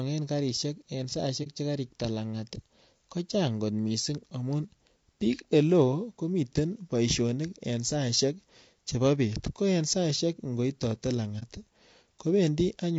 karisiek en saisiek che karikta langat kochang kot mising amun biik oleoo komiten boisionik en saisiek chebo bet ko en saisiek chebo ngoitote langat kobendi anyun